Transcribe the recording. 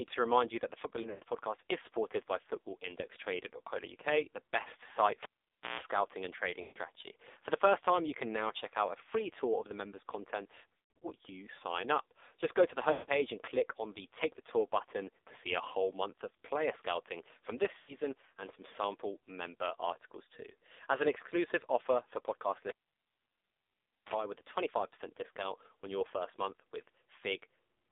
to remind you that the Football Index podcast is supported by footballindextrader.co.uk, the best site for scouting and trading strategy. For the first time, you can now check out a free tour of the members' content before you sign up. Just go to the homepage and click on the Take the Tour button to see a whole month of player scouting from this season and some sample member articles too. As an exclusive offer for podcast try with a 25% discount on your first month with Fig